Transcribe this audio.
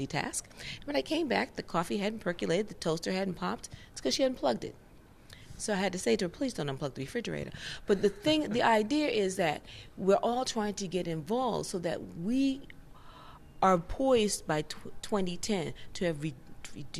multitask. When I came back, the coffee hadn't percolated, the toaster hadn't popped. It's because she hadn't plugged it. So I had to say to her, please don't unplug the refrigerator. But the thing, the idea is that we're all trying to get involved so that we are poised by 2010 to have re- reduced